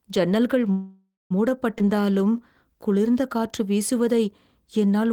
ஜன்னல்கள் மூடப்பட்டிருந்தாலும் குளிர்ந்த காற்று வீசுவதை என்னால்